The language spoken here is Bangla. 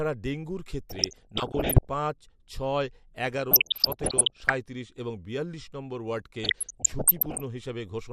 ডেঙ্গুর ক্ষেত্রে নগরীর পাঁচ, ছয়, এগারো, সতেরো, সাঁইত্রিশ এবং বিয়াল্লিশ নম্বর ওয়ার্ডকে ঝুঁকিপূর্ণ হিসেবে ঘোষণা